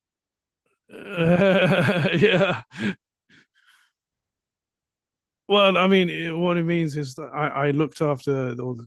yeah. Well, I mean, it, what it means is that I, I looked after all the,